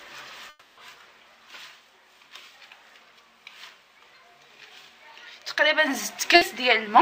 دابا نزدت كاس ديال الماء